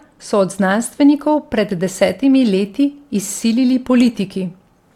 so od znanstvenikov pred desetimi leti izsilili politiki.